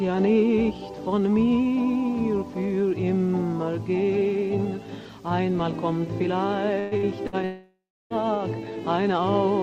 ja nicht von mir für immer gehen. Einmal kommt vielleicht ein Tag, ein